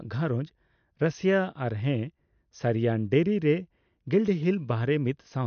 ᱜᱷᱟᱨᱚᱡᱽ Russia ᱟᱨ ᱦᱮᱸ ᱥᱟᱹᱨᱤᱭᱟᱱ ᱰᱮᱨᱤ ᱨᱮ ᱜᱤᱞᱰᱦᱤᱞ ᱵᱟᱦᱚᱨᱮ ᱢᱤᱫ